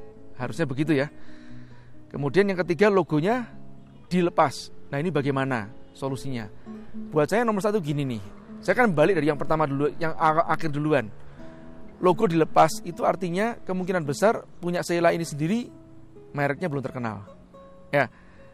harusnya begitu ya. Kemudian yang ketiga logonya dilepas. Nah ini bagaimana? solusinya. Buat saya nomor satu gini nih. Saya kan balik dari yang pertama dulu, yang akhir duluan. Logo dilepas itu artinya kemungkinan besar punya Sheila ini sendiri mereknya belum terkenal. Ya.